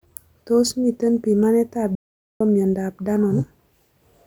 Tos mitei pimanetab miondop danon?